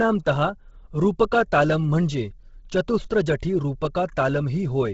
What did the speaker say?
परिणामतहा, रूपका तालम म्हणजे चतुस्र जठी रूपका तालमही होय.